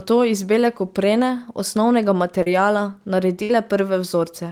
nato iz bele koprene, osnovnega materiala, naredile prve vzorce.